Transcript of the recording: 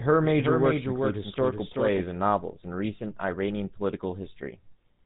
Her major works include historical plays and novels on recent Iranian political history.